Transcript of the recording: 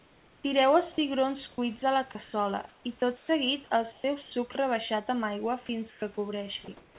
Tireu els cigrons cuits a la cassola, i tot seguit el seu suc rebaixat amb aigua fins que cobreixi.